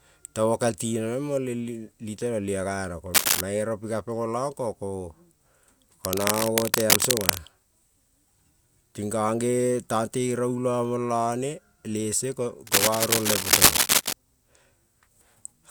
temo kel tinel mole pelen liteio meng lia gana konono no teal songa ping goo tonte ulo moione leseng ko none ruolne po tomol,